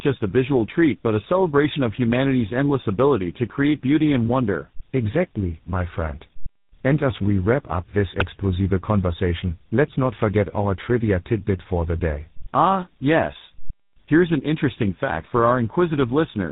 just a visual treat but a celebration of humanity's endless ability to create beauty and wonder. Exactly, my friend. And as we wrap up this explosive conversation, let's not forget our trivia tidbit for the day. Ah, yes. Here's an interesting fact for our inquisitive listeners.